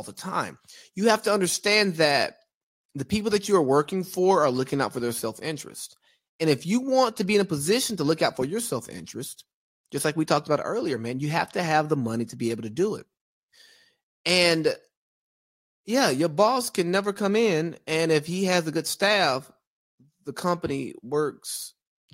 the time. You have to understand that the people that you are working for are looking out for their self interest. And if you want to be in a position to look out for your self interest, just like we talked about earlier, man, you have to have the money to be able to do it. And yeah, your boss can never come in. And if he has a good staff, the company works